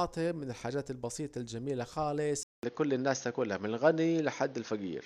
من الحاجات البسيطة الجميلة خالص الي كل الناس تاكلها من الغني لحد الفجير